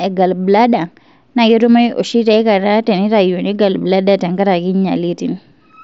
e galbladder na ktumoyu oshi taikata tenitayuni gallbladeer tenkaraki nyalitin.